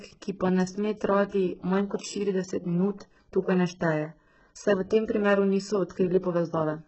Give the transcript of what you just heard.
ki pa ne sme trajati manj kot štirideset minut, tukaj ne šteje, saj v tem primeru niso odkrili povezave.